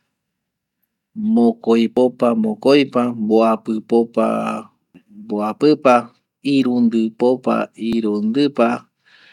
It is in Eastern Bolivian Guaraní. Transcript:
mokoipopa mokoipa, mbuapi popa mbuapipa, irundipopa irundipa,